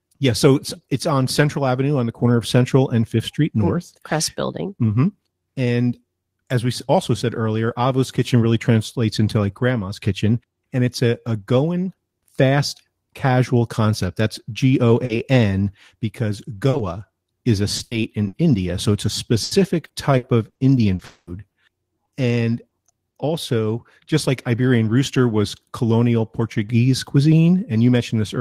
yeah, so it's it's on Central Avenue, on the corner of Central and Fifth Street mm, North, Crest Building. Mm-hmm. And as we also said earlier, Avo's Kitchen really translates into like Grandma's Kitchen, and it's a, a going fast casual concept. That's G O A N because Goa is a state in India. So it's a specific type of Indian food. And also, just like Iberian rooster was colonial Portuguese cuisine, and you mentioned this